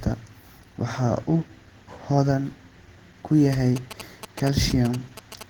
Waxa uu hodan ku yahay calcium,